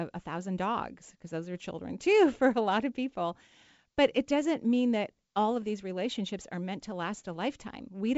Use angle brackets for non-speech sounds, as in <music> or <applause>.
a, a thousand dogs, because those are children too <laughs> for a lot of people. But it doesn't mean that all of these relationships are meant to last a lifetime. We